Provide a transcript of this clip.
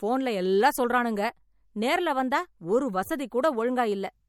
போன்ல எல்லாம் சொல்றனுங்க, நேர்ல வந்தா ஒரு வசதி கூட ஒழுங்கா இல்ல